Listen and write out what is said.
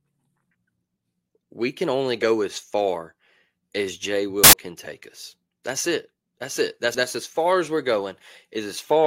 we can only go as far as Jay Will can take us. That's it. That's it. That's as far as we're going. Is as far